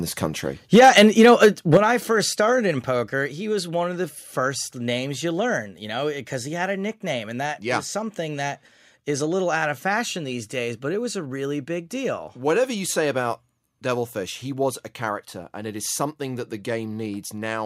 this country. Yeah, and you know, uh, when I first started in poker, he was one of the first names you learn, you know, because he had a nickname, and that yeah. is something that is a little out of fashion these days, but it was a really big deal. Whatever you say about Devilfish, he was a character, and it is something that the game needs now